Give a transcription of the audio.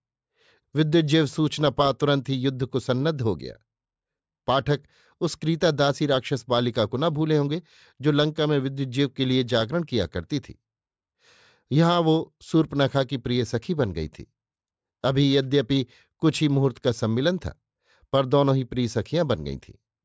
विद्युजीव सूचना पा तुरंत ही युद्ध को सन्नद्ध हो गया पाठक उस क्रीता दासी राक्षस बालिका को न भूले होंगे जो लंका में विद्युजीव के लिए जागरण किया करती थी यहां वो सूर्पनखा की प्रिय सखी बन गई थी अभी यद्यपि कुछ ही मुहूर्त का सम्मिलन था पर दोनों ही प्रिय सखियां बन गई थीं